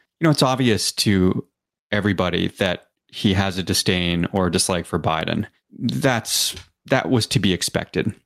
you know, it's obvious to everybody that he has a disdain or a dislike for Biden. That's that was to be expected.